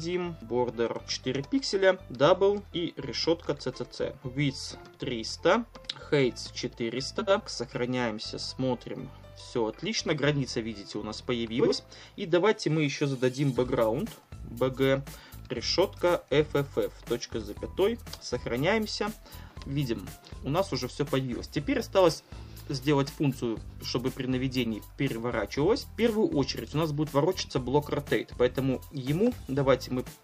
зададим, border 4 пикселя, double и решетка CCC. Width 300, height 400, сохраняемся, смотрим, все отлично, граница, видите, у нас появилась. И давайте мы еще зададим background, bg, решетка fff, точка с запятой, сохраняемся, видим, у нас уже все появилось. Теперь осталось сделать функцию, чтобы при наведении переворачивалось. в первую очередь у нас будет ворочаться блок rotate, поэтому ему давайте мы